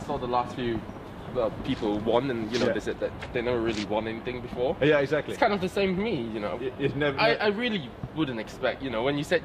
saw the last few people won, and you know yeah. they said that they never really won anything before. Yeah, exactly. It's kind of the same for me, you know. It, it never. I, I really wouldn't expect, you know, when you said